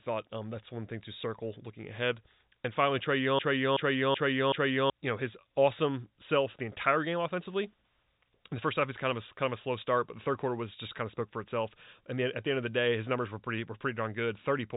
thought um, that's one thing to circle looking ahead. And finally, Trae Young. you know, his awesome self the entire game offensively. In the first half is kind of a kind of a slow start, but the third quarter was just kind of spoke for itself. And then at the end of the day, his numbers were pretty were pretty darn good: thirty